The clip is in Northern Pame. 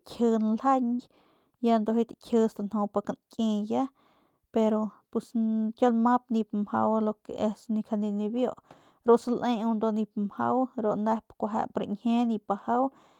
takji nljañky ya takji ya stanju pik nki ya pero kiau lmap nip mjau lo que es ni biu ru saleu ndu nip mjau ru nep kuejep riñjie nip bajau